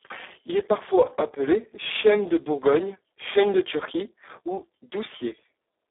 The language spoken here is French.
Il est parfois appelé Chêne de Bourgogne, Chêne de Turquie ou Doucier.